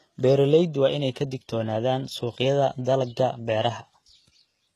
Beeraleydu waa inay ka digtoonaadaan suuqyada dalagga beeraha.